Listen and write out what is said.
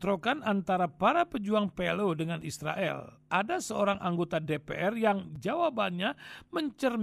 bentrokan antara para pejuang PLO dengan Israel, ada seorang anggota DPR yang jawabannya mencerminkan